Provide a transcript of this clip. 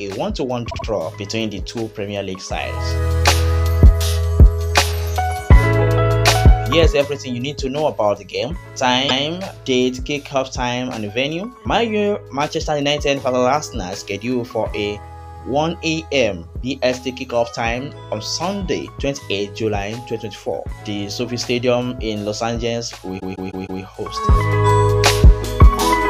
1-1 draw between the two Premier League sides. Here's everything you need to know about the game time, date, kickoff time, and venue. Mario Manchester United for the last night scheduled for a 1 a.m. BST kickoff time on Sunday, 28 July 2024. The SoFi Stadium in Los Angeles will host.